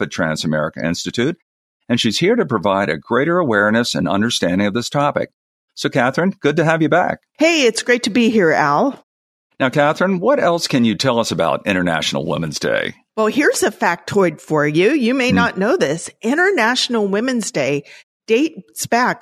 Transamerica Institute, and she's here to provide a greater awareness and understanding of this topic. So, Catherine, good to have you back. Hey, it's great to be here, Al. Now, Catherine, what else can you tell us about International Women's Day? Well, here's a factoid for you. You may mm. not know this. International Women's Day dates back